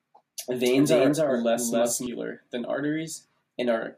Veins are less muscular than arteries and are